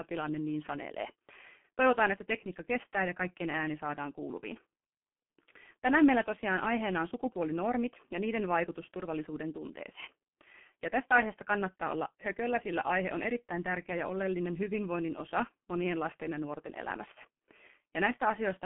tilanne niin sanelee. Toivotaan, että tekniikka kestää ja kaikkien ääni saadaan kuuluviin. Tänään meillä tosiaan aiheena on sukupuolinormit ja niiden vaikutus turvallisuuden tunteeseen. Ja tästä aiheesta kannattaa olla hököllä, sillä aihe on erittäin tärkeä ja oleellinen hyvinvoinnin osa monien lasten ja nuorten elämässä. Ja näistä asioista